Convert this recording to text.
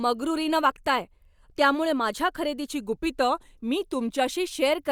मगरूरीनं वागताय, त्यामुळं माझ्या खरेदीची गुपितं मी तुमच्याशी शेअर